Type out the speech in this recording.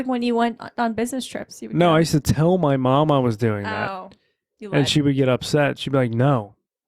like when you went on business trips. You would no, go. I used to tell my mom I was doing that. Oh, you lied. And she would get upset. She'd be like, "No,